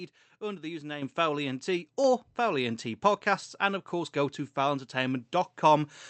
under the username FoulENT or FoulENT Podcasts. And of course, go to Foul stylentertainment.com